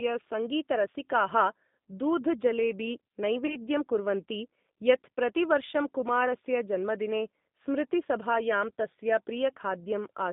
सङ्गीतरसिकाः 'दूध जलेबी' नैवेद्यं कुर्वन्ति, यत् प्रतिवर्षं कुमारस्य जन्मदिने स्मृतिसभायां तस्य प्रियखाद्यम्